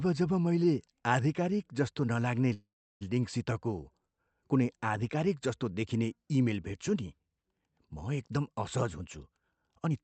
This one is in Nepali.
जब मैले आधिकारिक जस्तो नलाग्ने लिङ्कसितको कुनै आधिकारिकजस्तो देखिने इमेल भेट्छु नि म एकदम असहज हुन्छु, अनि